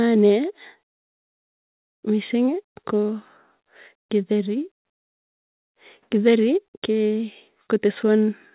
anee, misiing ko githeri. Githeri kee koteswon